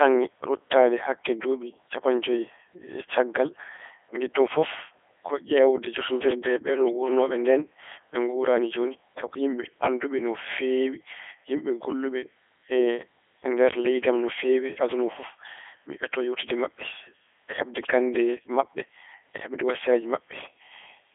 ruttaade hakke duuɓi capanɗe joyi caggal. Ngindotoo- mi fof ko ƴeewde jotondirnde e ɓeeɗoon wuurnooɓe ndeen, ɓe nguuraani jooni, tawi ko yimɓe annduɓe no feewi. Yimɓe golluɓe e leydi am no feewi, aduna o fof. Mi etoo yeewtidde e maɓɓe, heɓde gannde maɓɓe e heɓde wasiyaaji maɓɓe.